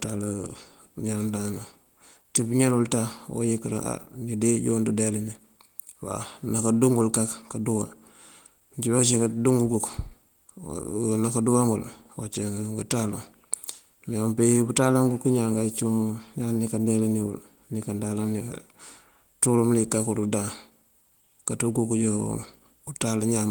iñaan ná mënţëndánanun. Ţí pëñal ţañ okoo yinkërin á nide joon nëëndeelin nankáandú ngël kak káandú wul. Mëëncíba cí káandú nguguk nankáanduwa ngël ocí ngëënţáalu. Ñangi pëënţáalan ngëguk iñaan uncí iñaan nikáandeelin ngul nikandáanani ngul ţúur mëlik kak undáan kak uguk joo unţáal iñaan